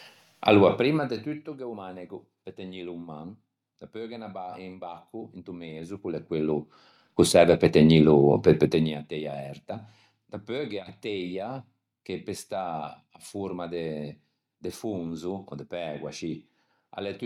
Aloa primma de tutto gh'e o manego pe tegnîlo in man dapeu gh'é un bacco into meso ch'o l'é quello ch'o serve pe tegnilo pe tegnî a teia erta dapeu gh'é a teia che pe stâ a forma de fonzo o de pægua scì, a l'é